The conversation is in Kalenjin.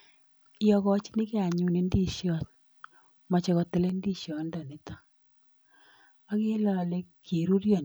iyogochinge anyun indisiot. Moche kotil indisiondonito. Agere ole kiruryo